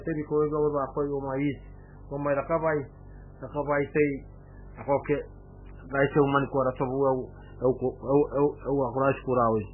pikiopoipei lakapei toi ako rice egu mam kurapotopugu egu ako rice kuraui,